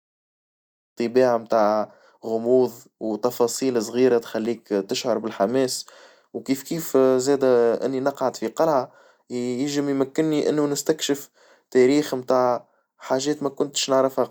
تعطيك انطباع متاع غموظ وتفاصيل صغيرة تخليك تشعر بالحماس، وكيف كيف زادا إني نقعد في قلعة يجم يمكني انو نستكشف تاريخ متاع حاجات مكنتش نعرفها